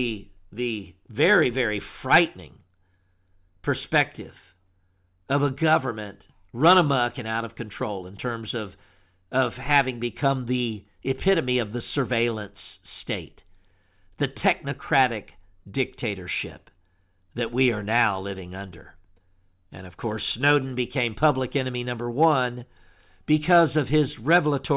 the, the very, very frightening perspective of a government run amuck and out of control in terms of, of having become the epitome of the surveillance state, the technocratic dictatorship that we are now living under. And of course, Snowden became public enemy number one because of his revelatory